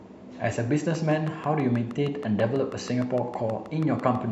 as a businessman how do you maintained and develop a Singapore core in your company